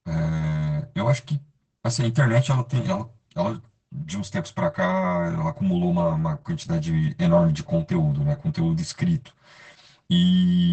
eh, eu acho que assim, a internet ela tem, ela, ela, de uns tempos para cá, ela acumulou uma, uma quantidade enorme de conteúdo, né? Conteúdo escrito. E